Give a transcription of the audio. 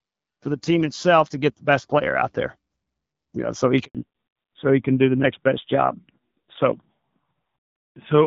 for the team itself to get the best player out there, you know, so he can so he can do the next best job. So, so